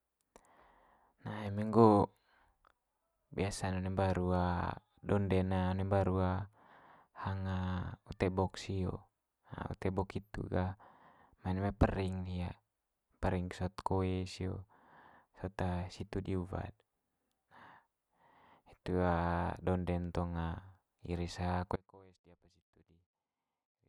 Nah eme nggo biasa'n one mbaru donde'n one mbaru hang ute bok sio. Hang ute bok situ ga mai one mai pering ne hia, pering sot koe sio hot situ di uwa'd. hitu donde'n tong iris koe